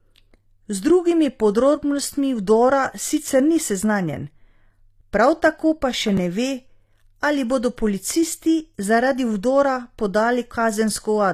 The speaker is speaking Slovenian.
Z drugimi podrobnostmi vdora sicer ni seznanjen, prav tako pa še ne ve, ali bodo policisti zaradi vdora podali kazensko